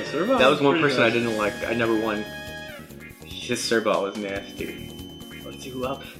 that was one person nice. I didn't like. I never won. His Serba was nasty. Let's see who else.